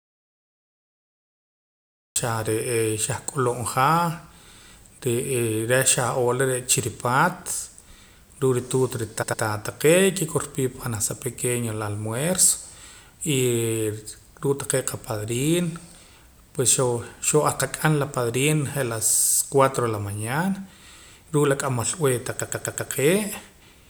xa re'ee xah k'ulub' jaa re'ee reh xah'oo la chiripaat ruu' rituut ritaat taqee' y kikorpii pa junaj sa pequeño ralmuerzo y ruu' taqee' qapadrino pues xoo ar qak'ab' ar la padrino je' las 4 de la mañana ruu' la k'amalb'ee taqee'